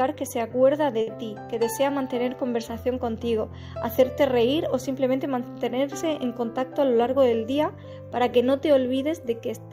que se acuerda de ti, que desea mantener conversación contigo, hacerte reír o simplemente mantenerse en contacto a lo largo del día para que no te olvides de que está